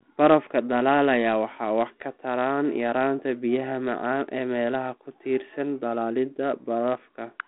Barafka dhalaalayaa waxay wax ka taraan yaraanta biyaha macaan ee meelaha ku tiirsan dhalaalidda barafka.